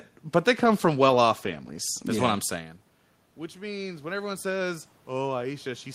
but they come from well-off families. Is yeah. what I'm saying. Which means when everyone says, "Oh, Aisha, she